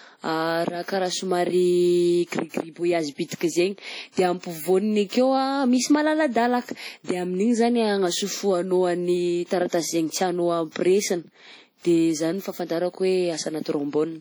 raha karaha somary grigribouillage bitika zaigny, de ampovoaniny akeo anh misy malaladalaka, de amin'igny zany anasofohanao an'ny taratasy zainy tianao ampiraisina, de zany no fahafantarako hoe asanà trombone.